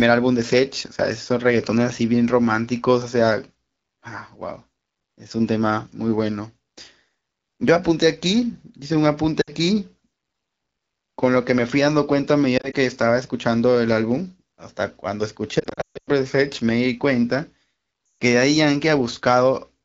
álbum de Sedge, o sea, esos reggaetones así bien románticos, o sea, wow, ah, es un tema muy bueno. Yo apunté aquí, hice un apunte aquí, con lo que me fui dando cuenta a medida de que estaba escuchando el álbum. Hasta cuando escuché para siempre Fetch me di cuenta que ahí Yankee ha buscado